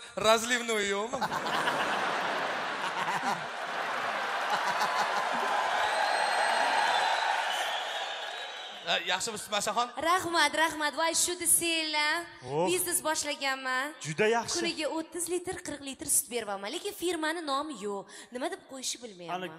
разливной yo'qmi eh, yaxshimi mashaxon rahmat rahmat voy shu desanglar biznes boshlaganman juda yaxshi kuniga 30 litr 40 litr sut beryapman lekin firmani nomi yo'q nima deb qo'yishni bilmayman. ana